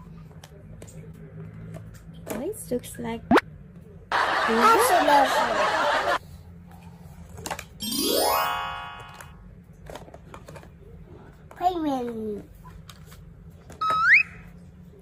This looks like. Absolutely.